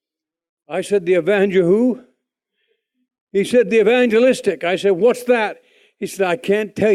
I said, The evangel who? He said, The evangelistic. I said, What's that? He said, I can't tell